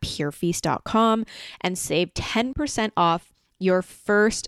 purefeast.com and save 10% off your first